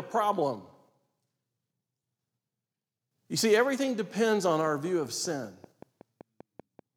problem. You see, everything depends on our view of sin.